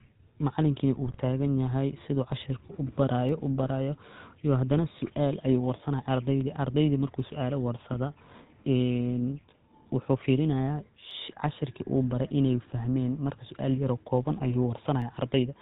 macalinkii u taagan yahay sidoo casharku u barayo u barayo. Iyo haddana su'aal ay u warsanaya ardayda ardayda markuu su'aalo warsada in waxuu fiirinayo casharki uu baray inay fahmeen marka su'aal jiro kooban ayuu warsanaya ardayda